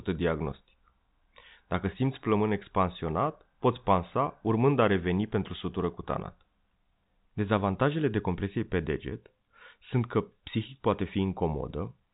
diagnostic. Dacă simți plămân expansionat, poți pansa urmând a reveni pentru sutură cu tanat. Dezavantajele de pe deget sunt că psihic poate fi incomodă,